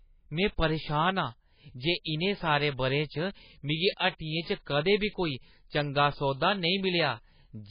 में परेशान आं जे इʼनें सारे बʼरें च मिगी हट्टियें च कदें बी कोई चंगा सौदा नेईं मिलेआ